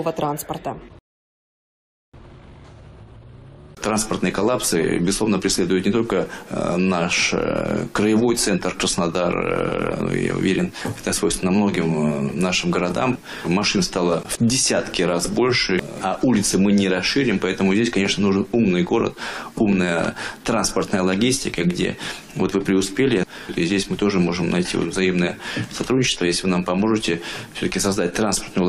транспорта транспортные коллапсы, безусловно, преследуют не только э, наш э, краевой центр Краснодар, э, я уверен, это свойственно многим нашим городам. Машин стало в десятки раз больше, а улицы мы не расширим, поэтому здесь, конечно, нужен умный город, умная транспортная логистика, где вот вы преуспели, и здесь мы тоже можем найти взаимное сотрудничество, если вы нам поможете все-таки создать транспортную